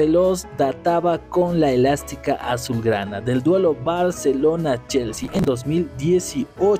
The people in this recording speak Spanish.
veloz databa con la elástica azulgrana del duelo Barcelona-Chelsea en 2018,